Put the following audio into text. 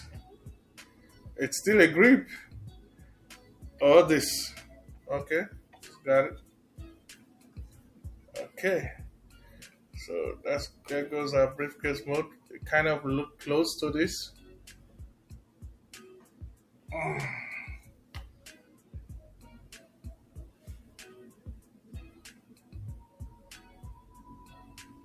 It's still a grip. Oh, this. Okay, got it. Okay, so that's there goes our briefcase mode. It kind of look close to this.